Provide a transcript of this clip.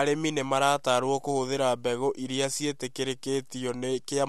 Arĩmi nĩ marataarũo mahũthĩra mbegũ iria ciĩtĩkĩrĩtio nĩ kĩama